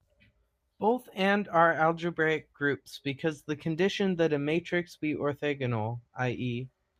Both and are algebraic groups, because the condition that a matrix be orthogonal, i.e.